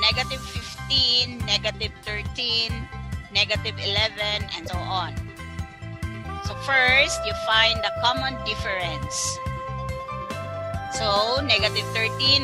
negative 15, negative 13, negative 11, and so on. So first, you find the common difference. So, negative 13